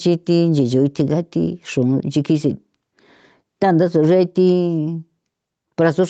xithi chinchu thingathi xrunui chikisi thantha suruethi para